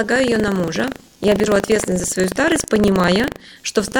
возлагаю ее на мужа. Я беру ответственность за свою старость, понимая, что в